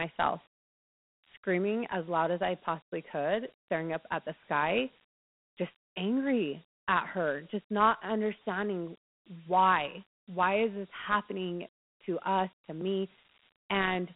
myself, screaming as loud as I possibly could, staring up at the sky, just angry at her, just not understanding why. Why is this happening to us, to me? And